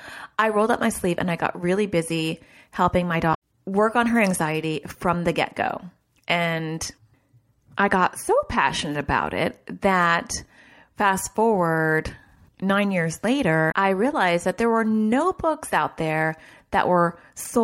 I rolled up my sleeve and I got really busy helping my work on her anxiety from the get go. And I got so passionate about it that fast forward nine years later, I realized that there were no books out there that were solely